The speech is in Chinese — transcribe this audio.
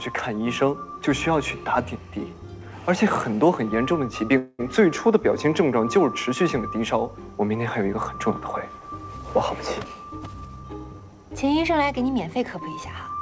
去看医生，就需要去打点滴，而且很多很严重的疾病最初的表现症状就是持续性的低烧。我明天还有一个很重要的会，我好不起。请医生来给你免费科普一下哈，